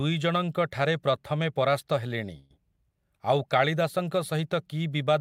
ଦୁଇଜଣଙ୍କଠାରେ ପ୍ରଥମେ ପରାସ୍ତ ହେଲିଣି, ଆଉ କାଳିଦାସଙ୍କ ସହିତ କି ବିବାଦ